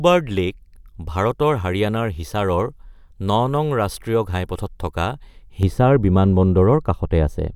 Bird lake ভাৰতৰ হাৰিয়ানাৰ হিছাৰৰ ৯ নং ৰাষ্ট্ৰীয় ঘাইপথত থকা হিছাৰ বিমানবন্দৰৰ কাষতে আছে।